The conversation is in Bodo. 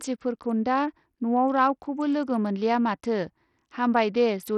मानसिफोरखौन्दा न'आव रावखौबो लोगो मोनलिया माथो! हामबाय दे